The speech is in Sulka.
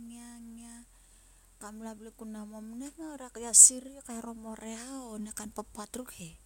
nngia, nngia kam la vle kun mnam o vnek ngorogia sirei kmeharom o reha o ni kain papat ruk he.